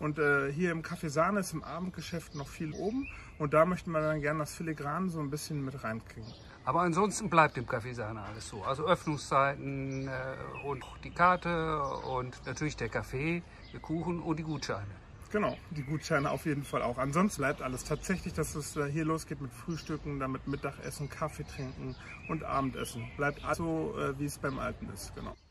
und äh, hier im Café Sahne ist im Abendgeschäft noch viel oben und da möchten wir dann gerne das Filigran so ein bisschen mit reinkriegen. Aber ansonsten bleibt im Café Sahne alles so, also Öffnungszeiten äh, und auch die Karte und natürlich der Kaffee, der Kuchen und die Gutscheine. Genau, die Gutscheine auf jeden Fall auch. Ansonsten bleibt alles tatsächlich, dass es hier losgeht mit Frühstücken, damit Mittagessen, Kaffee trinken und Abendessen. Bleibt alles so, äh, wie es beim Alten ist, genau.